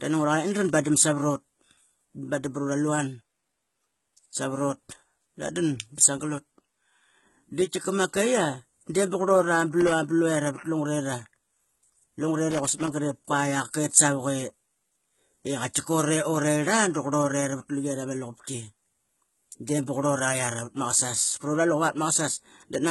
tanang ura qlainitnaq itnani ratban dan savrut. Ratban dam pru ra luan savrut ratdan ba sagal ut. Di tkiqa makai ia di ba qulura blua blua bluera vat lungurera, lungurera i quasik magat i qua ia qak ket savuk. E qatkiqa urerl a da qurlure ra vat luiera ma luqupqi di ba qurluraiara pat ma kasas prura luqup a pat ma kasas. Dap